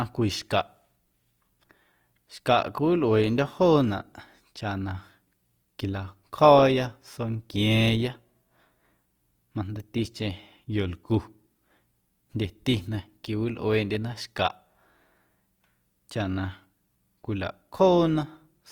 cwii xcaꞌ, xcaꞌ cwiwilꞌueeꞌndyo̱ joonaꞌ chaꞌ na quilacjo̱o̱ya soonquia̱a̱ⁿya majndeiiticheⁿ yolcu jndyeti na quiwilꞌueeꞌndyena xcaꞌ chaꞌ na cwilacjoona